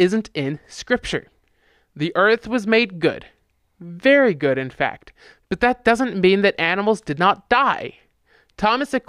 isn't in Scripture. The earth was made good, very good, in fact, but that doesn't mean that animals did not die. Thomas